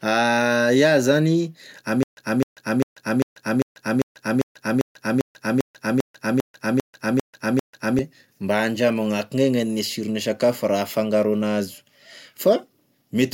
Iaho zany, ame hoe mba andrama gn'akogn'aia gn'ania sirone sakafo raha afangaro anazy io, fa mety